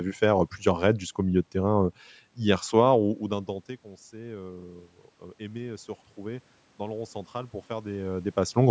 vu faire plusieurs raids jusqu'au milieu de terrain euh, hier soir ou, d'un Danté qu'on sait aimer se retrouver dans le rond central pour faire des, passes longues.